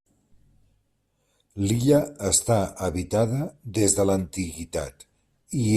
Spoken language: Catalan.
L'illa està habitada des de l'antiguitat i